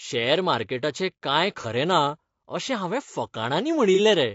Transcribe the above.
Share मार्केटाचें कांय खरें ना अशें हांवें फकांडांनी म्हणिल्लें रे.